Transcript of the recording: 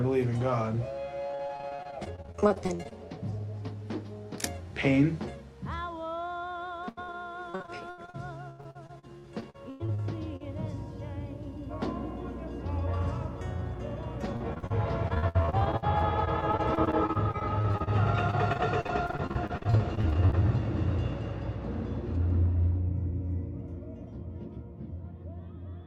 believe in God. What then? Pain. What pain?